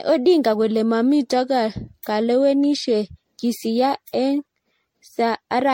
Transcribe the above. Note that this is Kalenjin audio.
Odinga kole mamito kalewenishe kisiya eng za